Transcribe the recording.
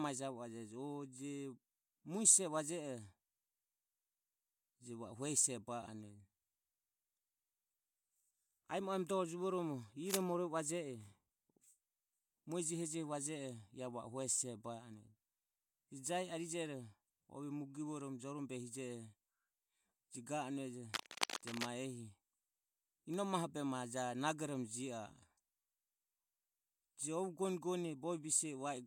mae javo ajejo o je mu sise vaje oho je va o hue sise bae anue aemo aemo dore juvoromo iromorove vaje oho mue jehojeho vaeje oho iae va o hue sise bae anue rohu jahi arije ero ove mugivoro jorumo behe hije oho je ga anuejo je ma ehi inomo aho o behe ja nagoromo jio a e. je ovo gonigonie va i